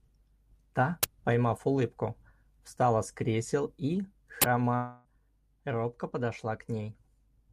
Та, поймав улыбку, встала с кресел и, хромая, робко подошла к ней.